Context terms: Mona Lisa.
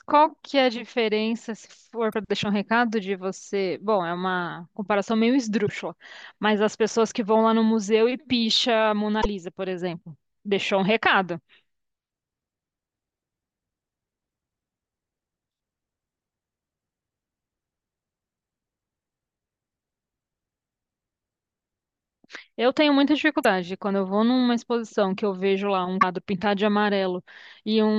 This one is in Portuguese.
qual que é a diferença, se for para deixar um recado de você? Bom, é uma comparação meio esdrúxula, mas as pessoas que vão lá no museu e picha a Mona Lisa, por exemplo, deixou um recado. Eu tenho muita dificuldade quando eu vou numa exposição que eu vejo lá um quadro pintado de amarelo e um